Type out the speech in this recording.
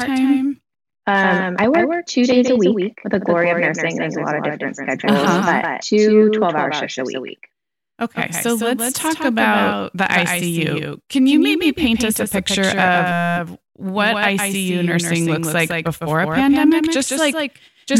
part time? Um, I work two days a week with the glory of nursing. There's a lot of different schedules, uh-huh. but two 12 hour shifts a week. Okay. So let's talk about the ICU. Can you maybe paint us a picture of what ICU nursing looks like before a pandemic? Just like, just